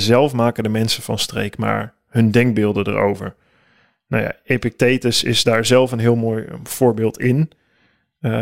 zelf maken de mensen van streek, maar hun denkbeelden erover. Nou ja, Epictetus is daar zelf een heel mooi um, voorbeeld in. Eh,